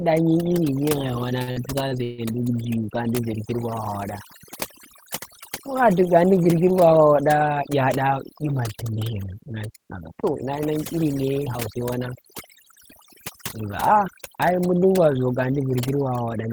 dya nyiri mee ghai wannang toh ka za nduk kanndi virkir ba wa wada, mbu nga tuk kaandi virki ba wa wada dya da kyi maghendi she nga za to nang nyi iri mee hause wannang nga za aa ai mbu nduk wa zuyo kandi virkir ba wa wada